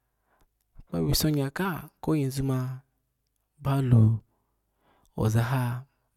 kpa wiso nya ka koyozu ma baloni ozaha